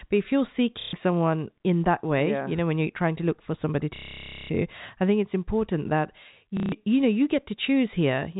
But if you're seeking someone in that way, yeah. you know, when you're trying to look for somebody to to, I think it's important that you you know you get to choose here you